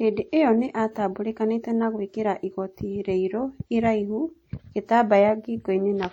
Hĩndĩ-o-ĩyo nĩ atambũrĩkanĩte na gũĩkĩra igoti rĩiru iraihu, gĩtambaya ngingoinĩ na